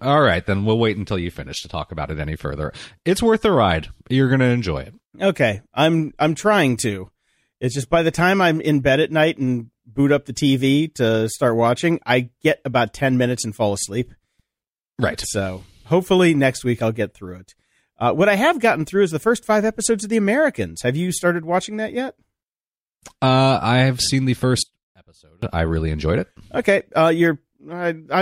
all right, then we'll wait until you finish to talk about it any further. It's worth the ride. You're gonna enjoy it. Okay, I'm I'm trying to. It's just by the time I'm in bed at night and boot up the TV to start watching, I get about ten minutes and fall asleep. Right. So hopefully next week I'll get through it. Uh, what I have gotten through is the first five episodes of The Americans. Have you started watching that yet? Uh, I have seen the first episode. I really enjoyed it. Okay, uh, you're. I, I,